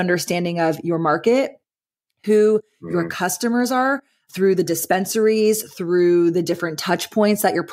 understanding of your market, who mm-hmm. your mm. customers are through the dispensaries, through the different touch points that your